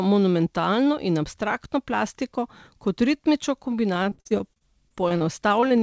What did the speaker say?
monumentalno in abstraktno plastiko, kot ritmično kombinacijo poenostavljenih